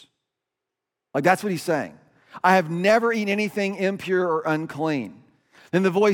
Like that's what he's saying. I have never eaten anything impure or unclean. Then the voice